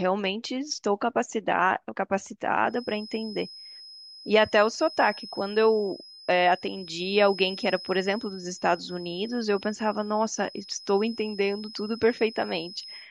realmente estou capacidade, capacitada para entender. E até o sotaque, quando eu eh, atendi alguém que era, por exemplo, dos Estados Unidos, eu pensava, nossa, estou entendendo tudo perfeitamente,